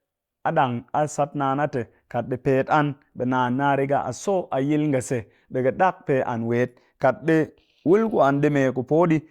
a ɗang a sat naan a te kat ɗi pet an ɓe naan na riga a so a yil nga se. Ɓe ka ɗak pe an wet kat ɗi wul ku an ɗii mee ku poh ɗii